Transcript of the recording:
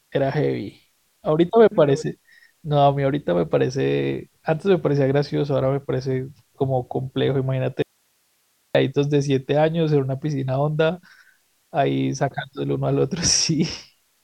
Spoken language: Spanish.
era heavy. Ahorita me parece, no, a mí ahorita me parece, antes me parecía gracioso, ahora me parece como complejo. Imagínate peladitos de siete años en una piscina honda, ahí sacando el uno al otro, sí.